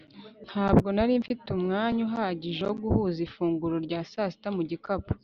ntabwo nari mfite umwanya uhagije wo guhuza ifunguro rya sasita mu gikapu